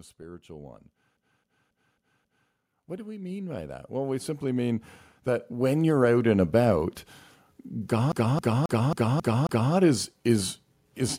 spiritual one. What do we mean by that? Well, we simply mean that when you're out and about, God is is is